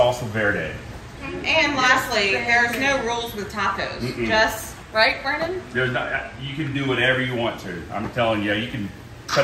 salsa verde. And lastly, there's no rules with tacos. Mm -mm. Just, right, Brennan? There's not, uh, you can do whatever you want to. I'm telling you, you can cut